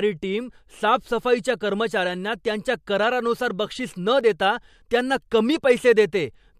team साफसफाईच्या कर्मचाऱ्यांना त्यांच्या करारानुसार बक्षीस न देता त्यांना कमी पैसे देते